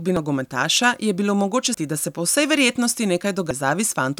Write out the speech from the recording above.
nogometaša, je bilo mogoče da se po vsej verjetnosti nekaj povezavi s fantovo